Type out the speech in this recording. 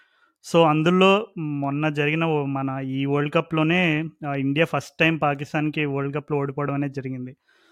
So అందులో మొన్న జరిగిన ఓ మన ఈ వరల్డ్ కప్‌లోనే ఇండియా ఫస్ట్ టైం పాకిస్తాన్‌కి వరల్డ్ కప్‌లో ఓడిపోవడం అనేది జరిగింది.